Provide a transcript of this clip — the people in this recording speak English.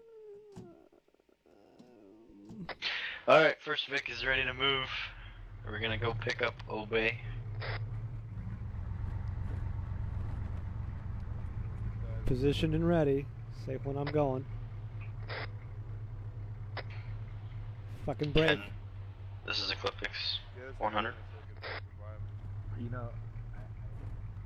Alright, first Vic is ready to move. We're gonna go pick up Obey. Positioned and ready. Safe when I'm going. Fucking brake. This is Eclipse 100. You know.